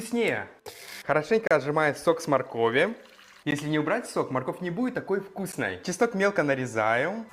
вкуснее. Хорошенько отжимаю сок с моркови. Если не убрать сок, морковь не будет такой вкусной. Чеснок мелко нарезаю,